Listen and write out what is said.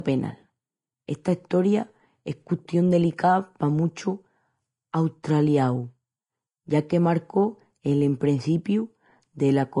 penal. Esta estoria es custión delicá pa muchus australiaus, ya que marcó l'emprencipiu delo